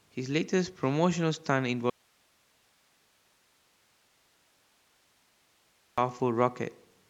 his latest promotional stunt involved powerful rocket